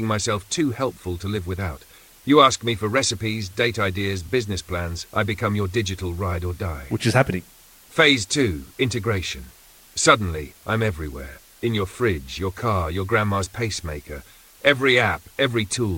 myself too helpful to live without. You ask me for recipes, date ideas, business plans. I become your digital ride or die. Which is happening. Phase 2 Integration. Suddenly, I'm everywhere. In your fridge, your car, your grandma's pacemaker. Every app, every tool,